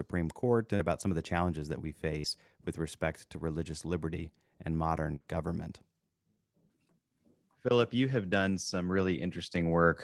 Supreme Court, and about some of the challenges that we face with respect to religious liberty and modern government. Phillip, you have done some really interesting work